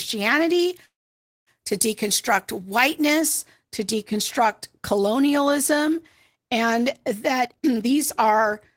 Christianity, to deconstruct whiteness, to deconstruct colonialism, and that these are